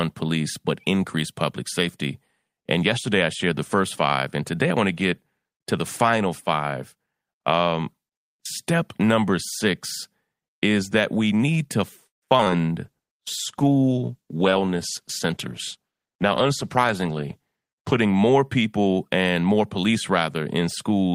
police but increase public safety. And yesterday I shared the first five, and today I want to get to the final five. Um, step number six is that we need to fund school wellness centers. Now, unsurprisingly, putting more people and more police, rather, in schools